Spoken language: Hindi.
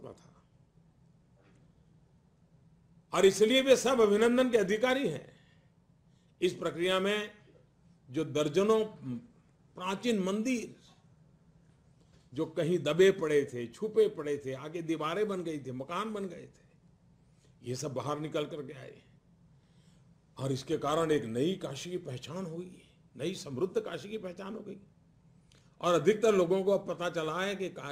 था और इसलिए वे सब अभिनंदन के अधिकारी हैं इस प्रक्रिया में जो दर्जनों प्राचीन मंदिर जो कहीं दबे पड़े थे छुपे पड़े थे आगे दीवारें बन गई थी मकान बन गए थे ये सब बाहर निकल करके आए हैं और इसके कारण एक नई काशी की पहचान हुई नई समृद्ध काशी की पहचान हो गई और अधिकतर लोगों को अब पता चला है कि